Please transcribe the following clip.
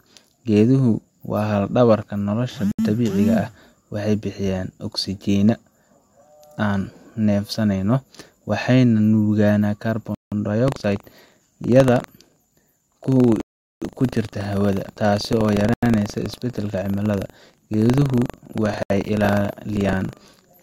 Geeduhu waa laf dhabarta nolosha dabiiciga ah waxay bixiyaan oxygen aan neefsaneyno, waxayna nuugaan carbon dioxide hawada ku jirta, taas oo yareyneysa isbeddelka cimilada. Geeduhu waxay ilaaliyaan